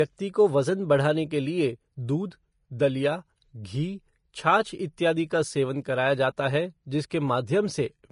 व्यक्ति को वजन बढ़ाने के लिए दूध, दलिया, घी, छाछ इत्यादि का सेवन कराया जाता है जिसके माध्यम से